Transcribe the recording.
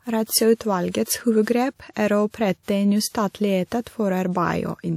Rattsøutvalgets hovedgrep er å opprette en ny statlig etat for arbeid og